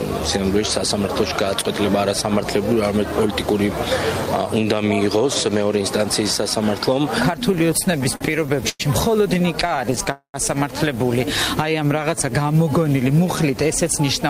სინამდვილეში სასამართლოში გადაწყვეტილება არასამართლებელი არამედ პოლიტიკური უნდა მიიღოს მეორე ინსტანციის არის სამართლომ ქართული ოცნების პირობებში მხოლოდ ნიკა არის გასამართლებული აი ამ რაღაცა გამოგონილი მუხლით ესეც ნიშნავს